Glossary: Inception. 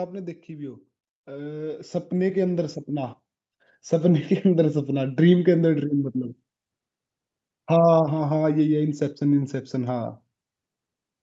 आपने देखी भी हो अ, सपने के अंदर सपना सपने के अंदर सपना ड्रीम के अंदर ड्रीम मतलब हाँ हाँ हाँ ये ये इंसेप्शन इंसेप्शन हाँ